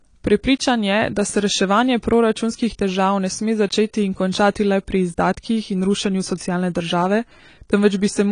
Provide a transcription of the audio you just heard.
Prepričan je, da se reševanje proračunskih težav ne sme začeti in končati le pri izdatkih in rušenju socialne države, temveč bi se